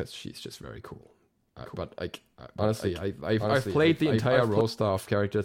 she's just very cool. Uh, but like honestly, I, I've I've played the entire roster of characters,